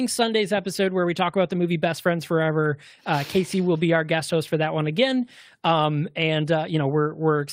Sunday's episode where we talk about the movie Best Friends Forever, uh, Casey will be our guest host for that one again. Um, and uh, you know we're we're